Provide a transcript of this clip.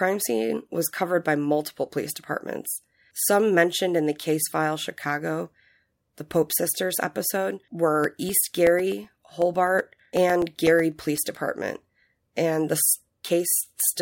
crime scene was covered by multiple police departments. Some mentioned in the case file Chicago, the Pope Sisters episode, were East Gary, Hobart, and Gary Police Department. And the case still